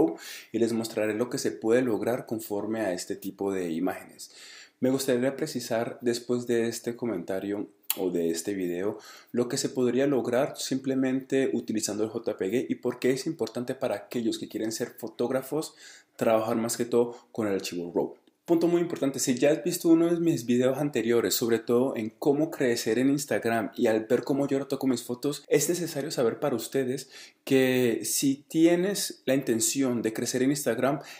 RAW y les mostraré lo que se puede lograr conforme a este tipo de imágenes. Me gustaría precisar después de este comentario o de este video, lo que se podría lograr simplemente utilizando el JPG y por qué es importante para aquellos que quieren ser fotógrafos trabajar más que todo con el archivo RAW. Punto muy importante, si ya has visto uno de mis videos anteriores, sobre todo en cómo crecer en Instagram y al ver cómo yo retoco mis fotos, es necesario saber para ustedes que si tienes la intención de crecer en Instagram,